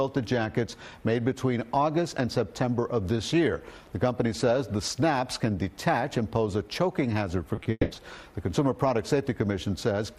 quilted jackets made between August and September of this year. The company says the snaps can detach and pose a choking hazard for kids. The Consumer Product Safety Commission says